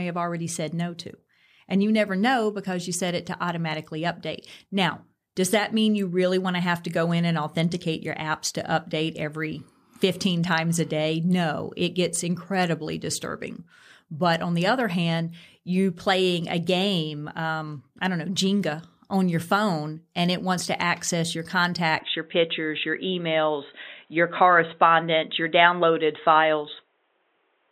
have already said no to. And you never know because you set it to automatically update. Now, does that mean you really want to have to go in and authenticate your apps to update every 15 times a day? No, it gets incredibly disturbing. But on the other hand, you playing a game, um, I don't know, Jenga on your phone, and it wants to access your contacts, your pictures, your emails, your correspondence, your downloaded files.